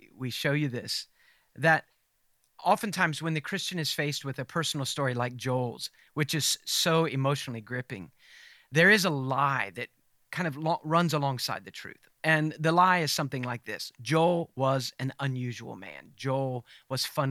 we show you this that oftentimes when the Christian is faced with a personal story like Joel's, which is so emotionally gripping, there is a lie that kind of lo- runs alongside the truth. And the lie is something like this Joel was an unusual man. Joel was